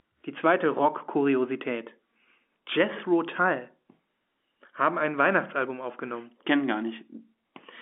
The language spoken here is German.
Die zweite Rock-Kuriosität. Jethro Tull haben ein Weihnachtsalbum aufgenommen. Kennen gar nicht.